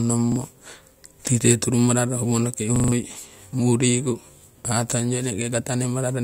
kongnommo tiki turumararo howonoki unui muu riku atongyo eneke ko tani mararo